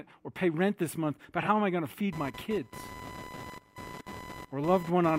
or pay rent this month, but how am I going to feed my kids? Or loved one on